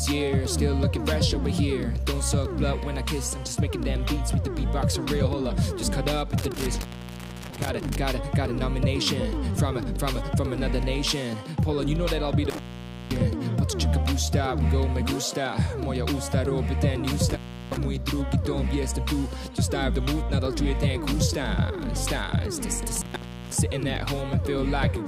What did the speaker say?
year Still looking fresh over here Don't suck blood when I kiss, I'm just making them beats with the beatbox for real Hold up, just caught up with got it, got a nomination From it, from it, from another nation Poland, you know that I'll be the Asian ucieczka pusta Go me gusta, moja usta robię ten usta mój drugi dom, jestem tu Zostałem do mód, nadal czuję ten gusta Stans, this the Sitting at home and feel like a